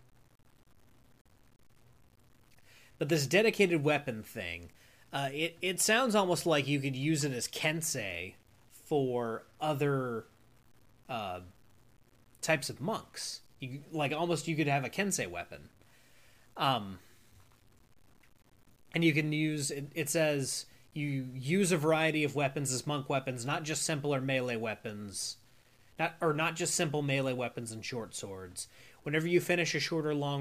But this dedicated weapon thing, uh, it it sounds almost like you could use it as kensei for other uh, types of monks. You like almost you could have a kensei weapon, um, and you can use it, it says you use a variety of weapons as monk weapons, not just simpler melee weapons, not or not just simple melee weapons and short swords. Whenever you finish a short or long